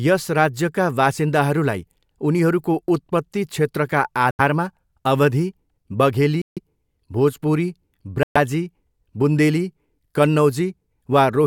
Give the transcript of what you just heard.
यस राज्यका बासिन्दाहरूलाई उनीहरूको उत्पत्ति क्षेत्रका आधारमा अवधी, बघेली, भोजपुरी, ब्राजी, बुन्देली, कन्नौजी वा